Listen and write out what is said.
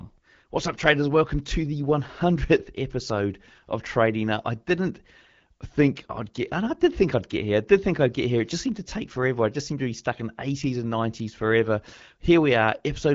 What's up, traders? Welcome to the 100th episode of Trading Nut. I didn't think I'd get, and I did think I'd get here. I did think I'd get here. It just seemed to take forever. I just seemed to be stuck in the 80s and 90s forever. Here we are, episode